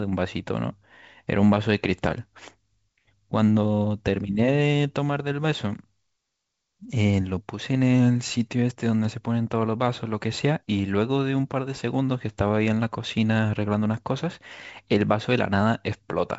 de un vasito, ¿no? Era un vaso de cristal. Cuando terminé de tomar del vaso, eh, lo puse en el sitio este donde se ponen todos los vasos, lo que sea. Y luego de un par de segundos que estaba ahí en la cocina arreglando unas cosas, el vaso de la nada explota.